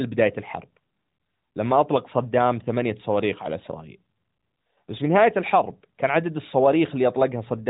لبدايه الحرب. لما اطلق صدام ثمانيه صواريخ على اسرائيل. بس في نهايه الحرب كان عدد الصواريخ اللي اطلقها صدام